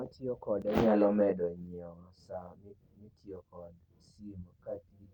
tiyo kode nyalo medo nyiewo sa magitiyo kod sim kagitiyo